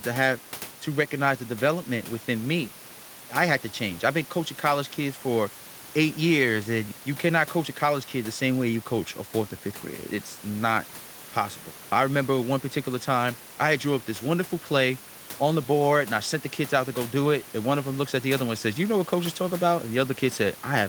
to have to recognize the development within me. I had to change. I've been coaching college kids for eight years, and you cannot coach a college kid the same way you coach a fourth or fifth grader. It's not possible. I remember one particular time I drew up this wonderful play on the board and I sent the kids out to go do it. And one of them looks at the other one and says, You know what coaches talk about? And the other kid said, I have